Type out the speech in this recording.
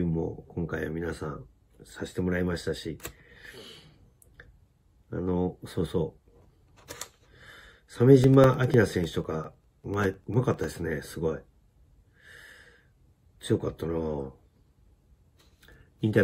ューも今回は皆さんさせてもらいましたし、あの、そうそう。鮫島明菜選手とか、うまい、うまかったですね、すごい。強かったなインタ